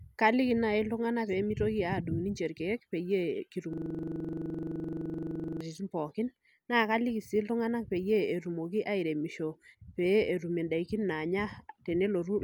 Kaliki nai ltung'anak pemitoki ninche adung irkiek peyie kitumoki nkatitin pookin nakaliki si ltung'anak petumoki aremisho petum ndakini nanya tenelotu